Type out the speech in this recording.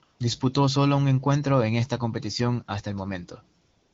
Disputó solo un encuentro en esta competición hasta el momento.